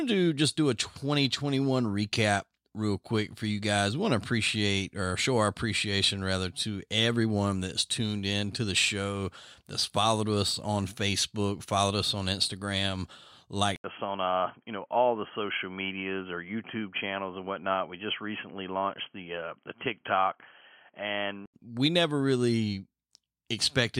to just do a 2021 recap real quick for you guys. want to appreciate or show our appreciation rather to everyone that's tuned in to the show, that's followed us on Facebook, followed us on Instagram, liked us on uh, you know, all the social medias or YouTube channels and whatnot. We just recently launched the uh the TikTok and we never really expected